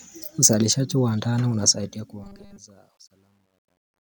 Uzalishaji wa ndani unasaidia kuongeza usalama wa chakula.